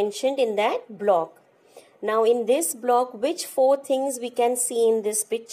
mentioned in that block. Now in this block which 4 things we can see in this picture?